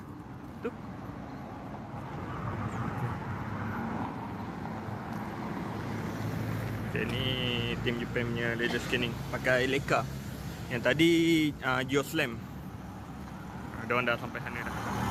tu Kita ni Team Japan punya Leather scanning Pakai Leica Yang tadi uh, ah, Geoslam uh, ah, Diorang dah sampai sana dah